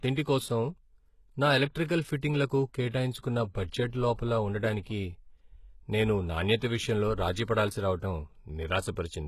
కొత్తింటి కోసం నా ఎలక్ట్రికల్ ఫిట్టింగ్లకు కేటాయించుకున్న బడ్జెట్ లోపల ఉండడానికి నేను నాణ్యత విషయంలో రాజీ పడాల్సి రావడం నిరాశపరిచింది.